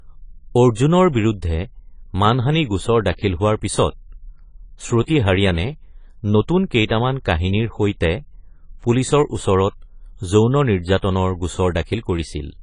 অৰ্জুনৰ বিৰুদ্ধে মানহানী গোচৰ দাখিল হোৱাৰ পিছত, শ্ৰুতি হাৰিয়ানে নতুন কেইটামান কাহিনীৰ সৈতে পুলিচৰ ওচৰত যৌন নিৰ্যাতনৰ গোচৰ দাখিল কৰিছিল।